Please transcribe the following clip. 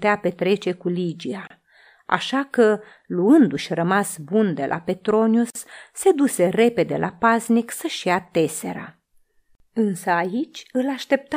petrece cu Ligia, așa că, luându-și rămas bun de la Petronius, se duse repede la paznic să-și ia tesera. Însă aici îl aștepta